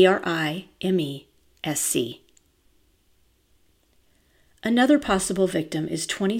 R I M E S C. Another possible victim is 26